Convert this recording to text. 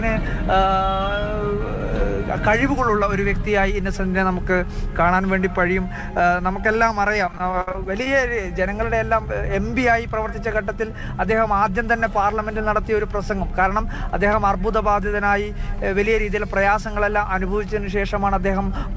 കഴിവുകളുള്ള ഒരു വ്യക്തിയായി ഇന്നസെൻറ്റിനെ നമുക്ക് കാണാൻ വേണ്ടി പഴിയും നമുക്കെല്ലാം അറിയാം വലിയ ജനങ്ങളുടെ എല്ലാം എം പി ആയി പ്രവർത്തിച്ച ഘട്ടത്തിൽ അദ്ദേഹം ആദ്യം തന്നെ പാർലമെൻറ്റിൽ നടത്തിയ ഒരു പ്രസംഗം കാരണം അദ്ദേഹം അർബുദബാധിതനായി വലിയ രീതിയിൽ പ്രയാസങ്ങളെല്ലാം അനുഭവിച്ചതിന് ശേഷമാണ് അദ്ദേഹം